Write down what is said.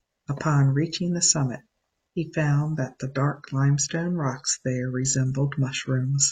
Upon reaching the summit, he found that the dark limestone rocks there resembled mushrooms.